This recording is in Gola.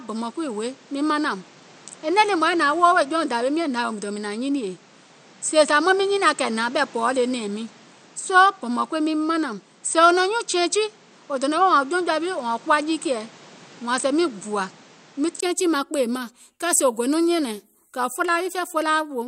miŋ manȧùm, e nɛ̀ŋ lii mùŋ nȧŋ yɛi nȧaŋ woò wèè jɔùŋ dàwi miɔ̀ŋ nȧwèè mùŋ dònȧŋ mìŋ nȧŋ nyinìè, sèè z maŋ miŋ nyiniȧŋ kɛ̀ è hnȧŋ ɓɛ̀ɛ̀pɔ̀ɔ le nɛ̀ɛ̀ŋ miìŋ, soo bɔ̀mɔ̀ŋ kuii miŋ manȧùm, wò nɔ̀ŋ nyuùŋ chɛ̀ɛ̀nchi wò dònȧŋ woò wȧȧŋ jɔùŋ jɔa wii kuwa jiikɛ̀ɛ, wȧȧŋ tɔ̀ miŋ bùȧ, miŋ chɛɛnchì maŋ kpèèim mȧŋ, wò ɓemȧŋ kii mɔ̀ɛ̀ wo ka woiŋ kpɛ̀nɛ̀ŋ ɓɛ̀ joo, wo felaa mȧȧŋ